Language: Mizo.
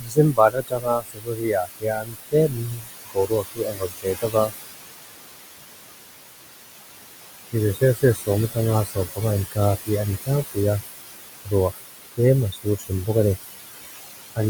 Disembaratanga feburia hi an teamin boruak i avadvetava. Nirisease somutanga sompaga inkar hi ani tlaa buia roa tleem swurchin bukane. An